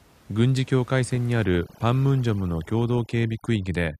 軍事境界線にあるパンムンジョムの共同警備区域で